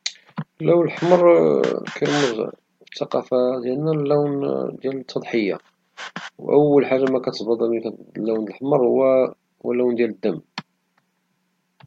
اللون الأحمر كيرمز في الثقافة ديالنا للتضحية وأول حاجة كتبادرلك للذهن من كتفكر في الأحمر هو لون الدم